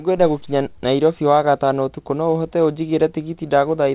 ngwenda gũkinya Nairobi wagatano ũtukũ no ũhote ũnjigĩre tigiti ndagũthaitha